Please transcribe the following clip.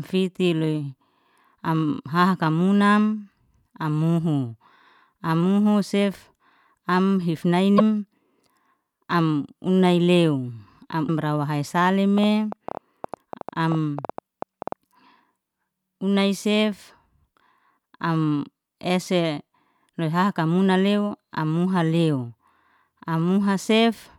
fiti loy, am hahaka munam am muhu, am muhu sef am hif nainim am unaileu, am amra wahai saleme, am unai sef am ese loy hahakai muna lew, am muha lew am muha sef